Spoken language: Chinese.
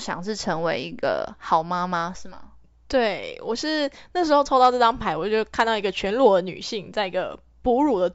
想是成为一个好妈妈，是吗？对，我是那时候抽到这张牌，我就看到一个全裸的女性在一个哺乳的